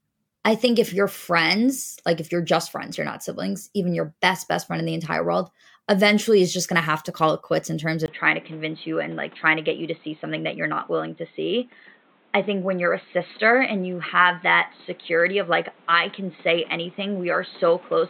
I think if you're friends, like if you're just friends, you're not siblings, even your best, best friend in the entire world, eventually is just going to have to call it quits in terms of trying to convince you and like trying to get you to see something that you're not willing to see. I think when you're a sister and you have that security of like, I can say anything, we are so close